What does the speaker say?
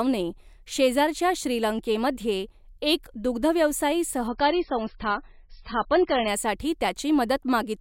रावने शेजारच्या श्रीलंकेमध्ये एक दुग्धव्यवसायी सहकारी संस्था स्थापन करण्यासाठी त्याची मदत मागितली,